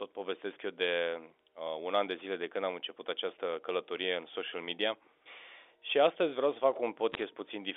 tot povestesc eu de uh, un an de zile de când am început această călătorie în social media. Și astăzi vreau să fac un podcast puțin